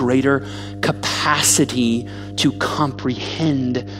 greater capacity to comprehend